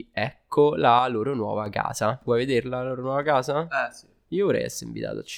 ecco la loro nuova casa. Vuoi vederla la loro nuova casa? Eh sì. Io vorrei essere invitato a